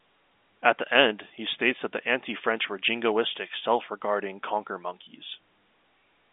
At the end, he states that the anti-French were jingoistic, self-regarding conquer-monkeys!